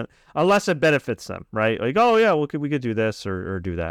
uh, unless it benefits them, right? Like, oh yeah, we could we could do this or or do that.